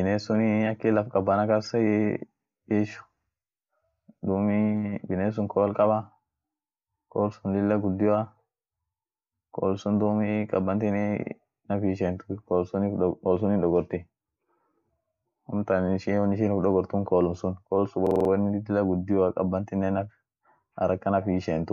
binessunii akinin laf kabana kasii ish, duumi bines sun kool kaba kool sun lilla gudioa kol suni duum kabanti naf hi ishentu kol sunin dogorti, amtan ishin woinshin uf dogortun kolum sun kol woinin lilla gudioa kabantinenen naf haraka naf hi ishentu.